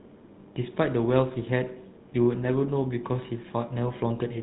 despite the wealth he had you would never know because he never flaunted it